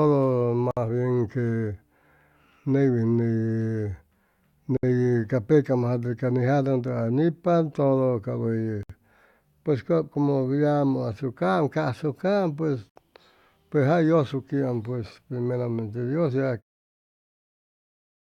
todo mas bien que neuywin ne ney ca pecam jate ca ni tatʉŋtʉgay nipa todo cap hʉy pues cap como yamʉ azucam cazucaam pues pues jay yʉsuquiam pues primeramente dios ya cap tzʉgʉmam